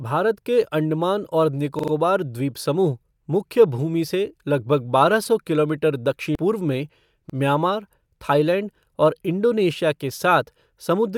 भारत के अंडमान और निकोबार द्वीप समूह, मुख्य भूमि से लगभग बारह सौ किलोमीटर दक्षिण पूर्व में, म्यांमार, थाईलैंड और इंडोनेशिया के साथ समुद्री